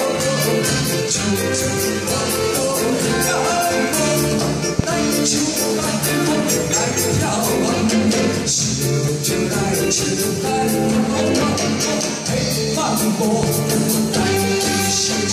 手把刀来挑，刀，单手把刀来挑，刀，手枪来，枪来，刀，黑方波。